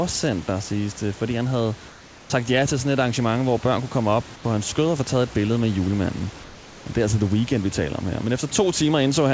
storcenter, siges det, fordi han havde sagt ja til sådan et arrangement, hvor børn kunne komme op på hans skød og få taget et billede med julemanden. Og det er altså The Weekend, vi taler om her. Men efter to timer indså